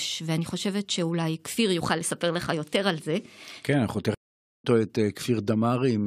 ואני חושבת שאולי כפיר יוכל לספר לך יותר על זה. כן, אנחנו תכף אותו, את אה, כפיר דמארי,